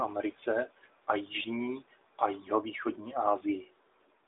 Americe a jižní a jihovýchodní Asii.